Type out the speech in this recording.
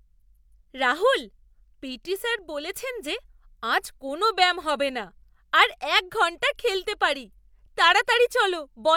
Rahul! P T sir বলেছেন যে আজ কোনও ব্যায়াম হবে না আর এক ঘন্টা খেলতে পারি! তাড়াতাড়ি চলো,